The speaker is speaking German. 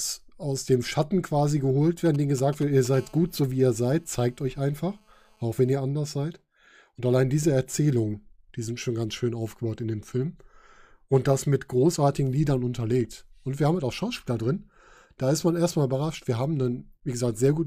aus dem Schatten quasi geholt werden, denen gesagt wird, ihr seid gut, so wie ihr seid, zeigt euch einfach, auch wenn ihr anders seid. Und allein diese Erzählungen, die sind schon ganz schön aufgebaut in dem Film. Und das mit großartigen Liedern unterlegt. Und wir haben halt auch Schauspieler drin. Da ist man erstmal überrascht. Wir haben einen, wie gesagt, sehr guten